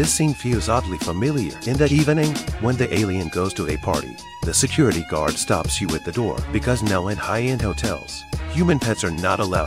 This scene feels oddly familiar. In the evening, when the alien goes to a party, the security guard stops you at the door because now in high-end hotels, human pets are not allowed